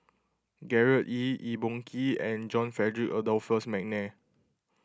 Gerard Ee Eng Boh Kee and John Frederick Adolphus McNair